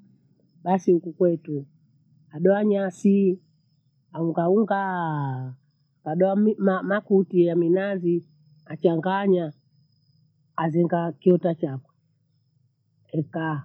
basi nguku waekeo. Abewa nyasii aungaungaaa, kabea mi- ma- makuti yaminazi achanganya azenga kiota chakwe, ekaha.